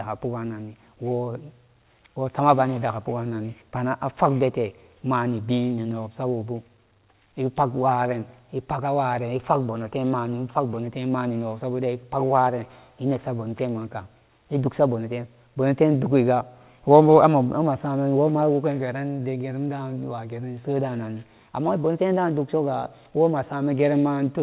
adakka póóganni wóó samabani new obsawobu ipagwaren ipaga waren ifag bonotemmani ifagbonotemmami newobsa buden inegsa bonotemdani ifagbonotem mani newobsanabuden ipagwaren ineg sa bonotem bono tem dugiga wóóbo a samen woma wogan veran gerum agerani amma bonotemda dugsoga samen gerenni